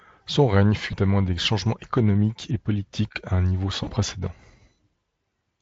Son règne fut témoin des changements économiques et politiques à un niveau sans précédent.